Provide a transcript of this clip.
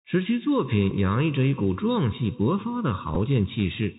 使其作品洋溢着一股壮气勃发的豪健气势。《